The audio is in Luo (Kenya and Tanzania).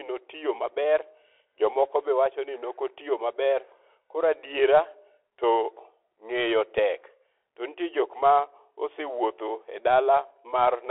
notiyo maber. Jomoko be wacho ni ne ok otiyo maber. Koro adiera to ng'eyo tek. To nitie jok ma osewuotho e dala mar